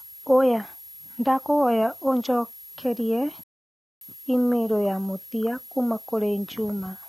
oya Ndagũkũhoya ũnjokerie i-mīrū ya mũthia kũma kũri Juma.